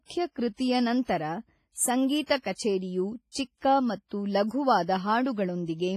ಮುಖ್ಯ ಕೃತಿಯ ನಂತರ, ಸಂಗೀತ ಕಛೇರಿಯು ಚಿಕ್ಕ ಮತ್ತು ಲಘುವಾದ ಹಾಡುಗಳೊಂದಿಗೆ